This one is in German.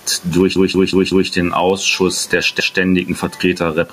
durch den Ausschuss der ständigen Vertreter